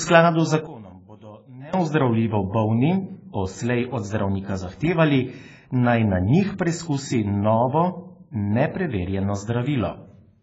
skladu z zakonom bodo neozdravljivo bolni poslej od zdravnika zahtevali, naj na njih preizkusi novo nepreverjeno zdravilo.